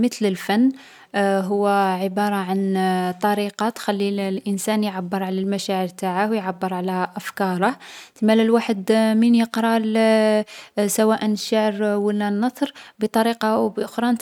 متل الفن هو عبارة عن طريقة تخلي الـ الانسان يعبّر على المشاعر نتاعه و يعبّر على أفكاره. تسمالا الواحد مين يقرا الـ سواء شعر و لا نثر، بطريقة أو بأخرى انت